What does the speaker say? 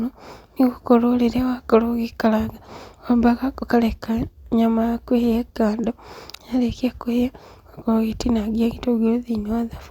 nĩ gũkorwo rĩrĩa wakorwo ũgĩkaranga wambaga ũkareka nyama yaku ĩhĩe kando, yarĩkia kũhĩa, ũgakorwo ũgĩtinangia gĩtũngũrũ thĩinĩ wa thaburia,